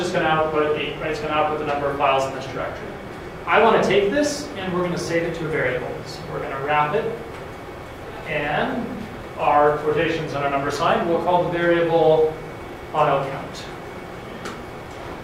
just going to output 8, right? It's going to output the number of files in this directory. I want to take this, and we're going to save it to a variable. So we're going to wrap it and our quotations and our number sign, we'll call the variable auto count.